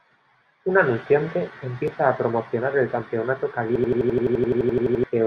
Un anunciante empieza a promocionar el Campeonato Caliente